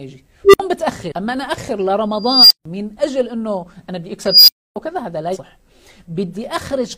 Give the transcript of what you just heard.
يجي هم بتأخر أما أنا أخر لرمضان من أجل أنه أنا بدي أكسب أو كذا هذا لا يصح بدي أخرج